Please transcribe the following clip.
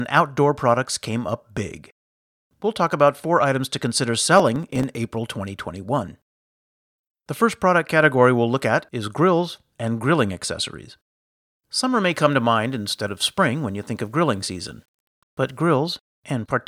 outdoor products came up big. We'll talk about four items to consider selling in April 2021. The first product category we'll look at is grills and grilling accessories. Summer may come to mind instead of spring when you think of grilling season, but grills and